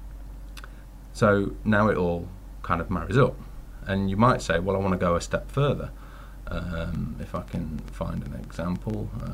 So now it all kind of marries up. And you might say, well, I want to go a step further. Um, if I can find an example.